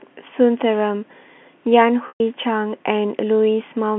Kanagasuntheram Yan Hui Chang and Louis